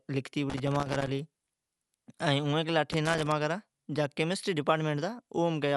لکھتی اٹھی جمع کرالی۔ اوین کیلی اٹھی نا جمع کرا کیمسٹری ڈپارٹمینٹ ہے اوم جمع